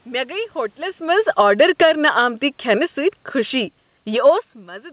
مےٚ گٔیۍ ہوٹلس منٛز آرڈر کرنہٕ آمتِہ کھینہٕ سۭتۍ خوشی۔ یِہ اوٚس